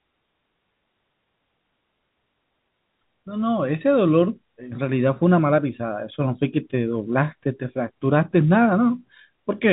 No, no, ese dolor en realidad fue una mala pisada. Eso no fue que te doblaste, te fracturaste, nada, ¿no? Porque,